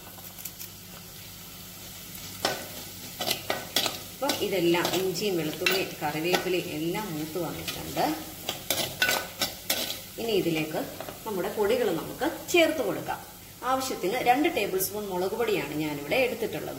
അപ്പം ഇതെല്ലാം ഇഞ്ചിയും വെളുത്തുള്ളി കറിവേപ്പിലയും എല്ലാം മൂത്ത് വന്നിട്ടുണ്ട് ഇനി ഇതിലേക്ക് നമ്മുടെ പൊടികൾ നമുക്ക് ചേർത്ത് കൊടുക്കാം ആവശ്യത്തിന് രണ്ട് ടേബിൾ സ്പൂൺ മുളക് പൊടിയാണ് ഞാനിവിടെ എടുത്തിട്ടുള്ളത്